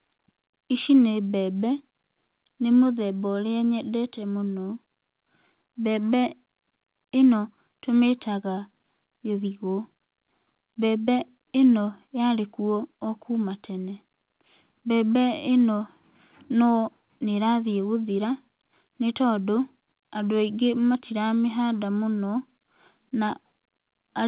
Ici nĩ mbembe, nĩ mũthemba ũrĩa nyendete mũno. Mbembe ĩno tũmĩtaga gĩthigũ. Mbembe ĩno yarĩkuo okuma tene. Mbembe ĩno no nĩrathiĩ guthira nĩtondũ andũ aingĩ matiramĩhanda mũno na